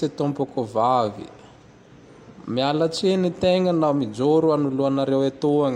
sy tompoko vavy mialatsiny tegna na mijoro aloanareo etoagne.